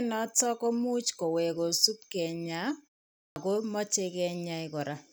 noton ko much kowek kosubi keny'aay, ako mache ke ny'aay kora.